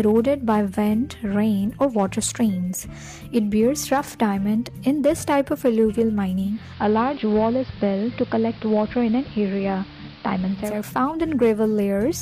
eroded by wind, rain or water streams. It bears rough diamond. In this type of alluvial mining, a large wall is built to collect water in an area. Diamonds are found in gravel layers